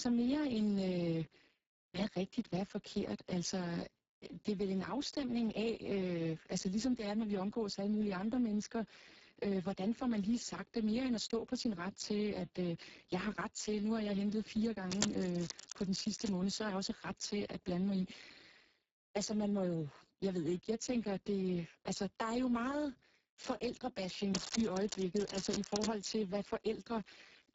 så mere en, øh, hvad er rigtigt, hvad er forkert? Altså det er vel en afstemning af, øh, altså ligesom det er, når vi omgås alle mulige andre mennesker, øh, hvordan får man lige sagt det mere end at stå på sin ret til, at øh, jeg har ret til, nu har jeg hentet fire gange øh, på den sidste måned, så har jeg også ret til at blande mig i. Altså, man må jo... Jeg ved ikke, jeg tænker, det... Altså, der er jo meget forældrebashing i øjeblikket, altså i forhold til, hvad forældre...